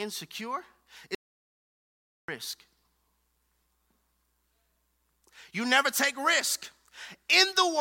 insecure is risk? You never take risk. In the